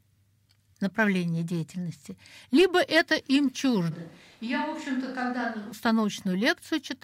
направление деятельности, либо это им чуждо. И я, в общем-то, когда установочную лекцию